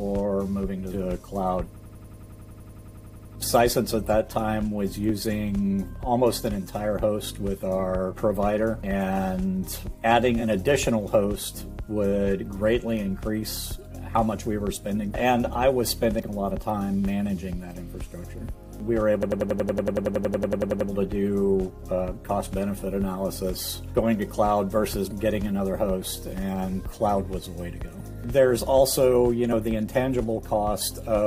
or moving to the cloud. Sisense at that time was using almost an entire host with our provider, and adding an additional host would greatly increase how much we were spending. And I was spending a lot of time managing that infrastructure we were able to do uh, cost benefit analysis going to cloud versus getting another host, and cloud was the way to go. There's also, you know, the intangible cost